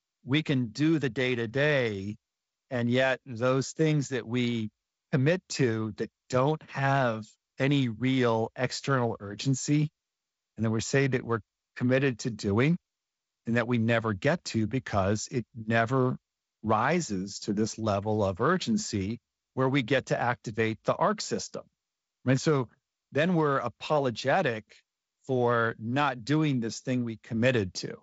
we can do the day to day, and yet those things that we commit to that don't have any real external urgency and that we say that we're committed to doing and that we never get to because it never rises to this level of urgency where we get to activate the arc system. Right. So then we're apologetic for not doing this thing we committed to.